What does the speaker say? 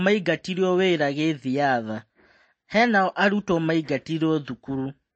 maingatirwo wĩra gĩthiatha, henao arutwo maingatirwo thukuru.